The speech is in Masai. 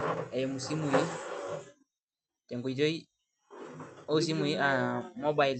eimu isimui tenkoitoi osimui uh mobile